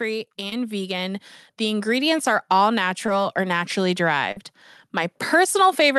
free and vegan, the ingredients are all natural or naturally derived. My personal favorite